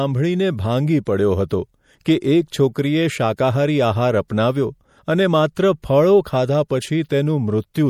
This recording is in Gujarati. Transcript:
સાંભળીને ભાંગી પડ્યો હતો કે એક છોકરીએ શાકાહારી આહાર અપનાવ્યો અને માત્ર ફળો ખાધા પછી તેનું મૃત્યુ